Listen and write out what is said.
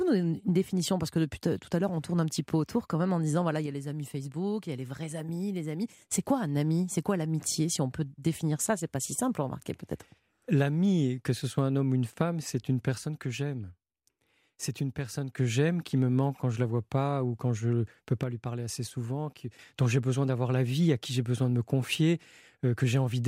pouvez nous donner une définition Parce que depuis tout à l'heure, on tourne un petit peu autour quand même en disant, voilà, il y a les amis Facebook, il y a les vrais amis, les amis. C'est quoi un ami C'est quoi l'amitié Si on peut définir ça, c'est pas si simple, remarquez peut-être. L'ami, que ce soit un homme ou une femme, c'est une personne que j'aime. C'est une personne que j'aime, qui me manque quand je la vois pas ou quand je ne peux pas lui parler assez souvent, dont j'ai besoin d'avoir la vie, à qui j'ai besoin de me confier, euh, que j'ai envie